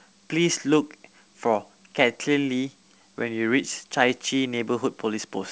please look for Kathaleen when you reach Chai Chee Neighbourhood Police Post